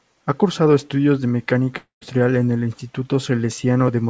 Ha cursado estudios de Mecánica Industrial en el instituto Salesiano de